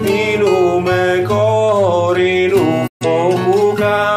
di lume con у